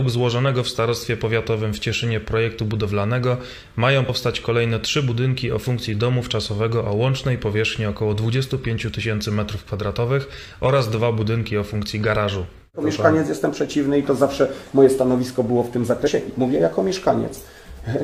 złożonego w starostwie powiatowym w Cieszynie projektu budowlanego mają powstać kolejne trzy budynki o funkcji domów czasowego o łącznej powierzchni około 25 tysięcy m2 oraz dwa budynki o funkcji garażu. Jako mieszkaniec jestem przeciwny i to zawsze moje stanowisko było w tym zakresie. Mówię jako mieszkaniec.